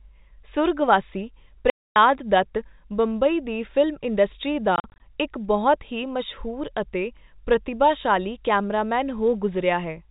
ਸੁਰਗਵਾਸੀ ਪ੍ਰਹਿਲਾਦ ਦੱਤ ਬੰਬਈ ਦੀ film industry ਦਾ ਇਕ ਬਹੁਤ ਹੀ ਮਸ਼ਹੂਰ ਅਤੇ ਪ੍ਰਤਿਭਾਸ਼ਾਲੀ ਕੈਮਰਾਮੈਨ ਹੋ ਗੁਜ਼ਰਿਆ ਹੈ.